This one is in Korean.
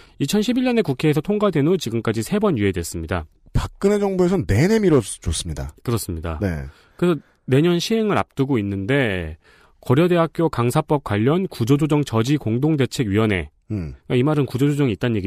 2011년에 국회에서 통과된 후 지금까지 세 번 유예됐습니다. 박근혜 정부에서는 내내 밀어줬습니다. 그렇습니다. 네. 그래서 내년 시행을 앞두고 있는데 고려대학교 강사법 관련 구조조정 저지 공동대책위원회. 음. 그러니까 이 말은 구조조정이 있다는